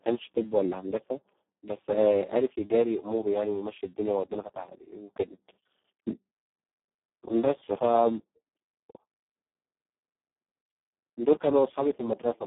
كانش طب ولا هندسه بس آه، عارف يجاري اموره يعني ويمشي الدنيا وربنا فتح عليه وكده بس فدول كانوا اصحابي في المدرسه